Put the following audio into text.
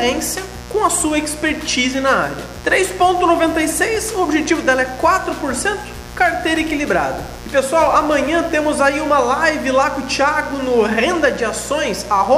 concorrência com a sua expertise na área. 3,96, o objetivo dela é 4%, carteira equilibrada. E pessoal, amanhã temos aí uma live lá com o Thiago no Renda de Ações, arroba